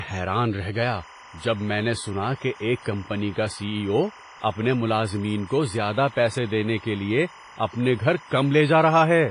حیران رہ گیا جب میں نے سنا کہ ایک کمپنی کا سی ای او اپنے ملازمین کو زیادہ پیسے دینے کے لیے اپنے گھر کم لے جا رہا ہے۔